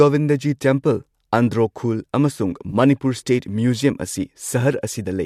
Govindaji temple, Andro Khul, ꯑꯃꯁꯨꯡ Manipur state museum ꯑꯁꯤ ꯁꯍꯔ ꯑꯁꯤꯗ ꯂꯩ꯫